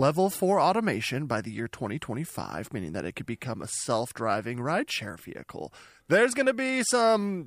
level 4 automation by the year 2025, meaning that it could become a self-driving rideshare vehicle. There's going to be some